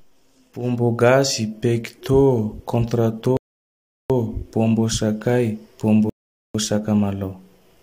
Bômbô gasy, pectô, kôntrato, bombô sakay, bômbô sakamalao.